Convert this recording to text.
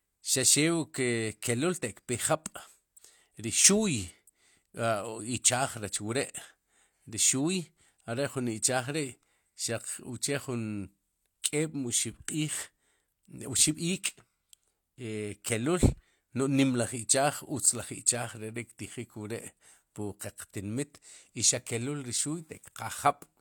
xaq xew kelul ataq k'o jab' ri xuy ichaj rech wre' ri xuuy are'jun ichaaj ri xaq uche jun k'eb'q'iij o xib'iik' keluul no'j nim laj ichaaj utz laj ichaaj re ri ktijik wre pwu qeq tinmit, i xaq kelul ri xuy teq kqaaj jab'